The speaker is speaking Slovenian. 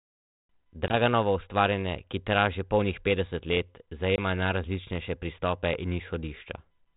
Draganovo ustvarjanje, ki traja že polnih petdeset let, zajema najrazličnejše pristope in izhodišča.